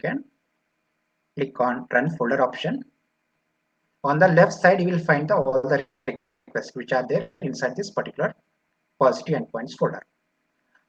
can click on run folder option. On the left side, you will find the, all the requests which are there inside this particular positive endpoints folder.